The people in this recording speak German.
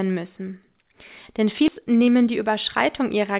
müssen. Denn viele nehmen die Überschreitung ihrer